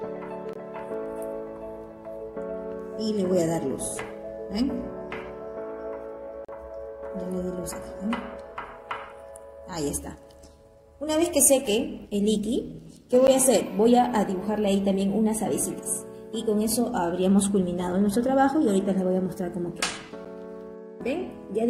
Y le voy a dar luz, ¿ven? Ya le doy luz aquí, ¿eh? Ahí está. Una vez que seque el liqui, ¿qué voy a hacer? Voy a, dibujarle ahí también unas avesitas. Y con eso habríamos culminado nuestro trabajo y ahorita les voy a mostrar cómo queda. ¿Ven? Ya